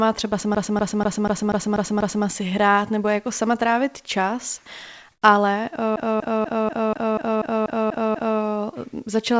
třeba sama si hrát nebo jako sama trávit čas, ale uh, začala